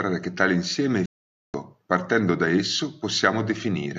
che tale insieme è finito, partendo da esso possiamo definire.